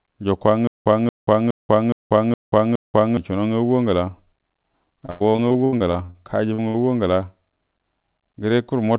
njuaka cuəno ngaguə go ngala agogo ngaguə ngala kajimu ngaguə ngala, gəre kuru moto